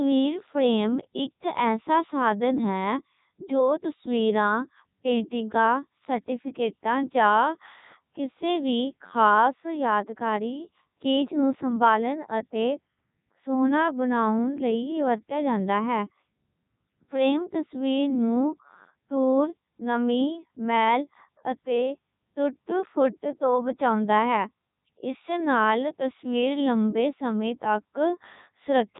اسی فریم اک ایسا سادھن ہے جو تصویراں، پینٹنگاں، سرٹیفکیٹاں یا کسی وی خاص یادگاری چیز نوں سنبھالن اتے سونا بناؤن لئی ورتیا جاندا ہے۔ فریم تصویر نوں تور، نمی، میل اتے ٹوٹ پھوٹ توں بچاؤن دا ہے۔ اس نال تصویر لمبے سمیں تک چنگی حالت